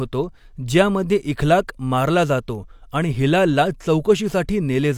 होतो, ज्यामध्ये इखलाक मारला जातो आणि हिलालला चौकशीसाठी नेले